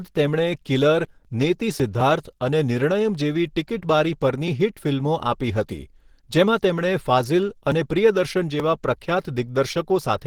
તેમણે 'કિલર', 'નેતી સિદ્ધાર્થ' અને 'નિર્ણયમ' જેવી ટિકીટ બારી પરની હિટ ફિલ્મો આપી હતી, જેમાં તેમણે ફાઝિલ અને પ્રિયદર્શન જેવા પ્રખ્યાત દિગ્દર્શકો સાથે